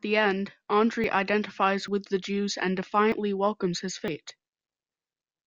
the end, Andri identifies with the Jews and defiantly welcomes his fate.